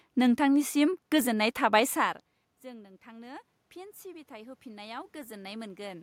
नोंथांनिसिम गोजोन्नाय थाबाय, सार। जों नोंथांनो फिन सिबिथाइ होफिन्नायाव गोजोन्नाय मोनगोन।